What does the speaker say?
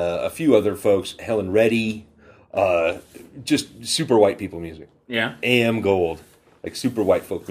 uh, a few other folks, Helen Reddy, uh, just super white people music. Yeah, AM Gold, like super white folk